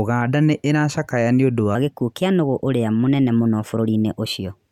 Uganda nĩ ĩracakayaga nĩ ũndũ wa gĩkuũ kĩa nũgũ ũrĩa mũnene mũno bũrũri-inĩ ũcio